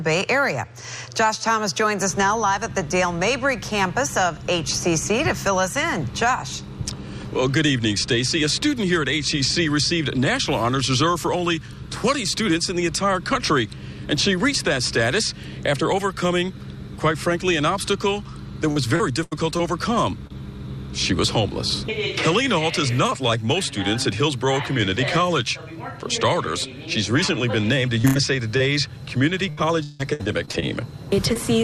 Bay Area. Josh Thomas joins us now live at the Dale Mabry campus of HCC to fill us in. Josh. Well, good evening, Stacy. A student here at HCC received national honors reserved for only 20 students in the entire country. And she reached that status after overcoming, quite frankly, an obstacle that was very difficult to overcome she was homeless. Helena Alt is not like most students at Hillsborough Community College. For starters, she's recently been named to USA Today's Community College Academic Team. To see